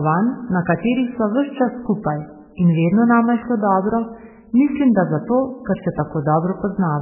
potovanj, na katerih sva ves čas skupaj, in vedno nama je šlo dobro, mislim, da zato, ker se tako dobro poznava.